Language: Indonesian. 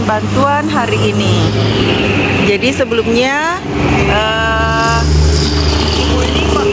bantuan hari ini. Jadi sebelumnya uh, ibu ini